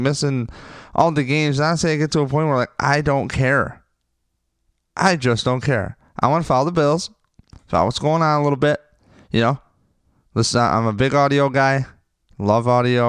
missing all the games. And say I get to a point where like I don't care. I just don't care. I want to follow the Bills, follow what's going on a little bit. You know, listen, I'm a big audio guy. Love audio,